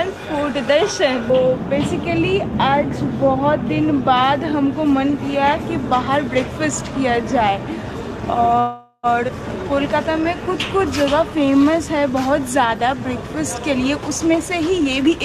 food Darshan तो basically आज बहुत दिन बाद हमको मन किया कि बाहर ब्रेकफास्ट किया जाए और कोलकाता में कुछ कुछ जगह फेमस है बहुत ज़्यादा ब्रेकफास्ट के लिए उसमें से ही ये भी